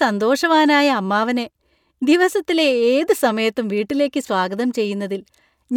സന്തോഷവാനായ അമ്മാവനെ ദിവസത്തിലെ ഏത് സമയത്തും വീട്ടിലേക്ക് സ്വാഗതം ചെയ്യുന്നതിൽ